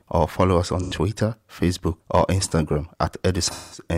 or follow us on Twitter, Facebook, or Instagram at edisons.ng.